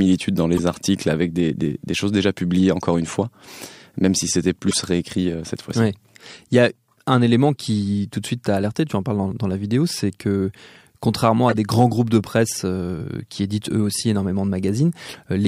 similitudes dans les articles avec des, choses déjà publiées, encore une fois, même si c'était plus réécrit euh, cette fois-ci. Il y a un élément qui tout de suite t'a alerté, tu en parles dans, la vidéo, c'est que contrairement à des grands groupes de presse euh, qui éditent eux aussi énormément de magazines,